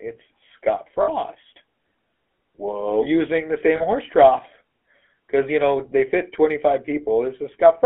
it's Scott Frost. Whoa. Using the same horse trough. Because, you know, they fit 25 people. This is Scott